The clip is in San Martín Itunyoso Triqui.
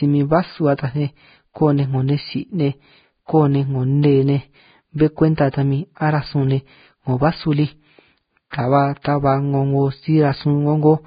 si min basu ataj nej koo nej 'ngo nne tsi nej koo nej 'ngo nne nej, bé kwenta ta min aráj suj nej 'ngo basu lí ta ba ta ba 'ngo 'ngo si rasun ko'ngoj,